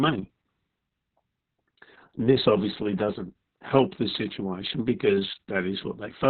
money. And this obviously doesn't help the situation because that is what they